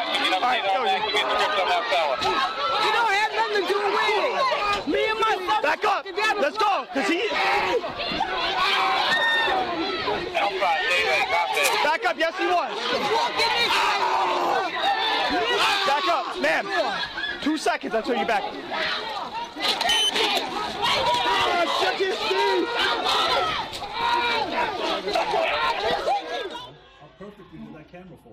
Back up. Yes, he was. Back up. Ma'am. Two seconds until you back. How did that camera fall?